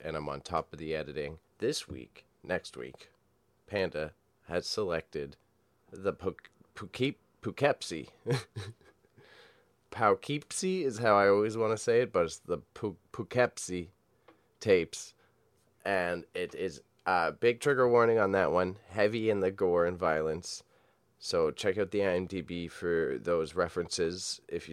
and I'm on top of the editing. This week, next week, Panda has selected the Poughkeep. Puk- Poughkeepsie. Poughkeepsie is how I always want to say it, but it's the Poughkeepsie tapes, and it is a uh, big trigger warning on that one. Heavy in the gore and violence. So check out the IMDb for those references if you